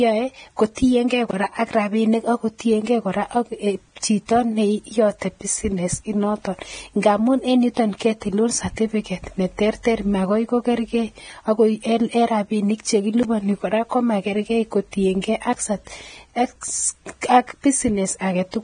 iyoe, kotienkei ak rabiinik ako tienkei kora ak chito neyote business inoton, ngamun en yutoin ketilun certificate ne terter makoi ko kerkei akoi en rabiinik che kiliponi kora komakerkei kotienkei ak business ake